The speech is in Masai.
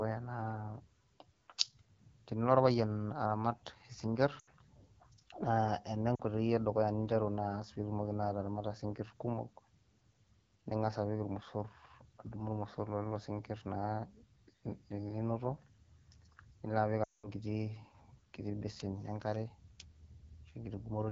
naa , kelo orpayian aramat isingir naa ena enkoitoi edukuya niteru naa Aas piitumoki ataramata isingir kumok , ningas apik irmosor adum irmosor leelo singir naa lelolinoto , nilaa apik enkiti besin enkare , enkiti gumoto